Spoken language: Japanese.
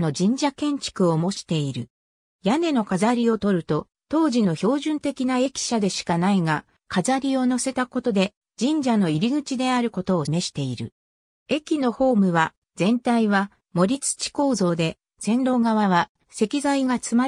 の神社建築を模している。屋根の飾りを取ると、当時の標準的な駅舎でしかないが、飾りを乗せたことで、神社の入り口であることを示している。駅のホームは、全体は森土構造で、線路側は石材が積ま